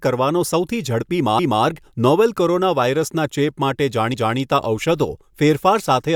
કરવાનો સૌથી ઝડપી માર્ગ નોવેલ કોરોના વાયરસના ચેપ માટે જાણીતા ઔષધો ફેરફાર સાથે